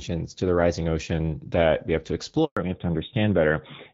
dimensions to the rising ocean that we have to explore and we have to understand better.